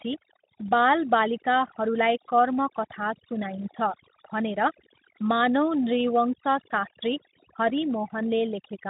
बाल बालिकाहरूलाई कर्म कथा सुनाइन्छ भनेर मानव नृवंशशास्त्री हरि मोहनले लेखेका